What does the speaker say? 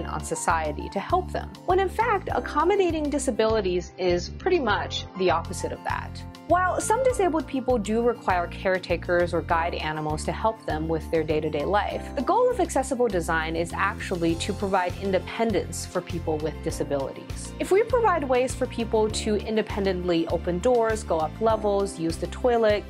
on society to help them, when in fact, accommodating disabilities is pretty much the opposite of that. While some disabled people do require caretakers or guide animals to help them with their day to day life, the goal of accessible design is actually to provide independence for people with disabilities. If we provide ways for people to independently open doors, go up levels, use the toilet,